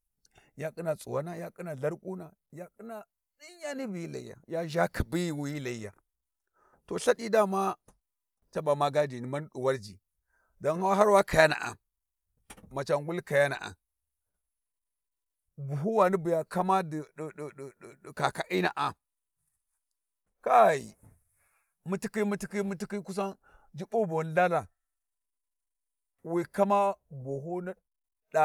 ya khin tsuwana, ya ƙhina lharkuna ya ƙhina ɗin yani bu hyi layiya ya zha kabi wi hyi layiya to lthaɗi da caba ma gadi mani ɗi Warji don har wa kayana maca ghul kayana'a buhuwani buya kama kaka'ina'a kai mutikhi, mutikhi, mutikhi kusan jubbun boni lhalha kama buhuni